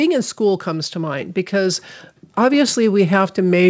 being in school comes to mind because obviously we have to measure